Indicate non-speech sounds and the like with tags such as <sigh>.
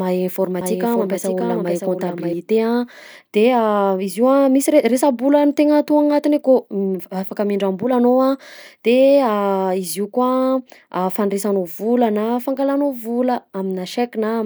mahay informatika, mampiasa olona mahay comptabilité a; de <hesitation> izy io a misy re- resa-bola no tegna atao agnatiny akao, <hesitation> afaka mihindram-bola anao a de <hesitation> izy io koa <hesitation> fandraisanao vola na fangalanao vola aminà chèque na